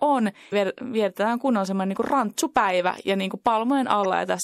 on. Eli vietetään kunnon semmoinen niin kuin rantsupäivä ja niin kuin palmojen alla ja tässä